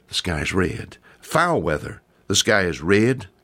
the sky's red. Foul weather, the sky is red